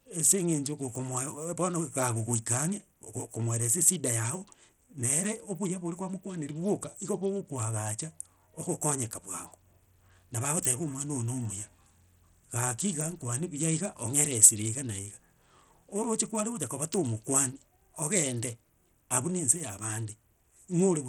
ase eng'encho gokomwa bono kagogoika ang'e, gokomoeresa esida yago, nere obuya boria kwamokwaneria gwoka, igo bogokwagacha ogokonyeka bwango. Nabo agoteba omwana oyo na omuya, gaki iga ankwani buya iga, ong'eresire iga na iga. Oroche kware gocha koba tomokwania ogende, abwo na ense ya bande ng'o ore